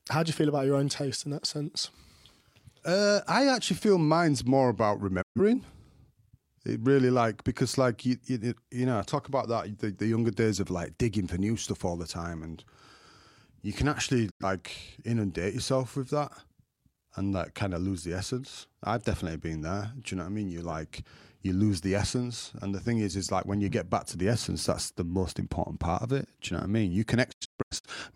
how do you feel about your own taste in that sense? Uh, I actually feel mine's more about remembering. It really like because like you you, you know I talk about that the, the, younger days of like digging for new stuff all the time and you can actually like inundate yourself with that and that kind of lose the essence. I've definitely been there. Do you know what I mean? You like you lose the essence, and the thing is, is like when you get back to the essence, that's the most important part of it. Do you know what I mean? You can express